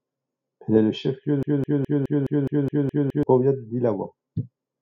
Elle est le chef-lieu de powiat d'Iława.